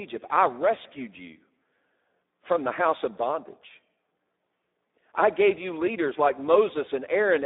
Egypt. I rescued you from the house of bondage. I gave you leaders like Moses and Aaron